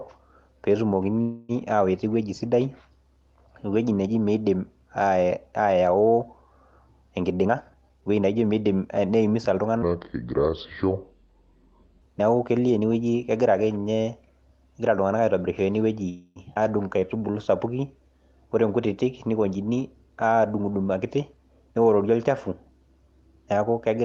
pee etumokini awuita eweji sidai, eweji naijio miidim ayau enkiding'a, eweji naijio miidim neumisa iltung'anak egira asisho, neeku kelio ene ajo kegira iltung'anak adung'isho eneweji, adung' inkaitubulu sapuki ninguaa inkutiti neworori olchafu neeku kegira